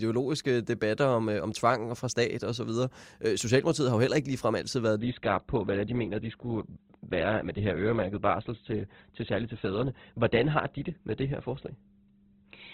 ideologiske debatter om, øh, om tvang og fra stat og så videre. Øh, Socialdemokratiet har jo heller ikke ligefrem altid været lige skarp på, hvad det er, de mener, de skulle være med det her øremærket barsel til, til særligt til fædrene. Hvordan har de det med det her forslag?